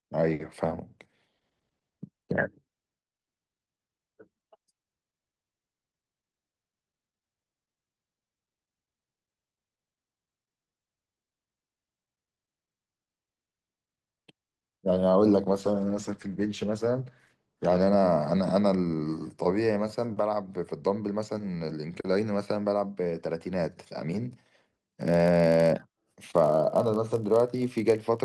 ايوه فاهم يعني يعني اقول لك مثلا انا مثلا في البنش مثلا يعني انا انا انا الطبيعي مثلا بلعب في الدمبل مثلا الانكلاين مثلا بلعب تلاتينات امين آه فانا مثلا دلوقتي في جاي فتره